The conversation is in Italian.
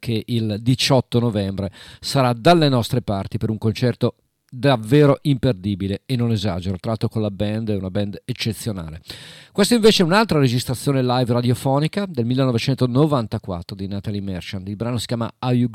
che il 18 novembre sarà dalle nostre parti per un concerto davvero imperdibile e non esagero, tra l'altro con la band, è una band eccezionale. Questa invece è un'altra registrazione live radiofonica del 1994 di Natalie Merchant, il brano si chiama Are You